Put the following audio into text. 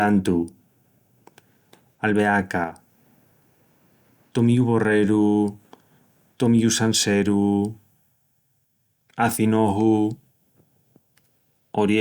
culantru, albeaca, tomillu borreru, tomillu sanseru, acinoju,